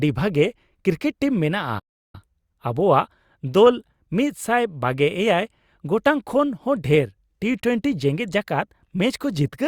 ᱟᱹᱰᱤ ᱵᱷᱟᱜᱮ cricket team ᱢᱮᱱᱟᱜᱼᱟ ᱾ ᱟᱵᱚᱣᱟᱜ ᱫᱚᱞ ᱑᱒᱗ ᱜᱚᱴᱟᱝ ᱠᱷᱚᱱ ᱦᱚᱸ ᱰᱷᱮᱨ ᱴᱤᱼᱴᱳᱣᱮᱱᱴᱤ ᱡᱮᱜᱮᱫ ᱡᱟᱠᱟᱛ ᱢᱮᱪ ᱠᱚ ᱡᱤᱛᱠᱟᱹᱨ